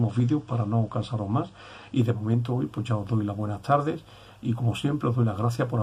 vídeos para no cansaros más y de momento hoy pues ya os doy las buenas tardes y como siempre os doy las gracias por